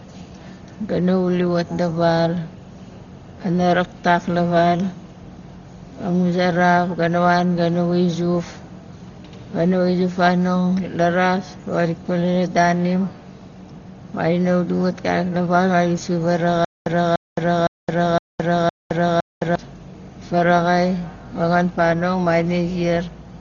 ga na wuli wat la val ga na raktak la val languzaraf ga na wan ga na wai zuf, ga na wai zuf fanong la ras o ikula la daanim madina wuli wat karik la val madi si vaaraxai faraxai, fangaang fanong madi ziar